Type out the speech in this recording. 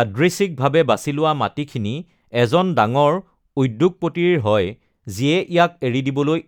যাদৃচ্ছিকভাৱে বাছি লোৱা মাটিখিনি এজন ডাঙৰ উদ্যোগপতিৰ হয়, যিয়ে ইয়াক এৰি দিবলৈ